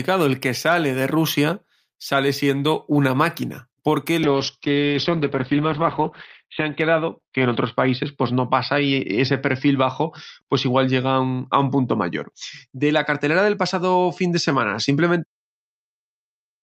complicado. El que sale de Rusia sale siendo una máquina, porque los que son de perfil más bajo se han quedado, que en otros países pues no pasa y ese perfil bajo pues igual llega a un, punto mayor. De la cartelera del pasado fin de semana, simplemente yo quiero